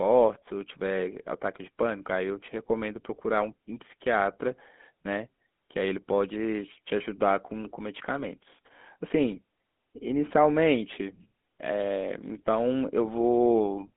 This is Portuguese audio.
fortes ou tiver ataque de pânico, aí eu te recomendo procurar um, um psiquiatra, né? Que aí ele pode te ajudar com, com medicamentos. Assim, Inicialmente, é, então eu vou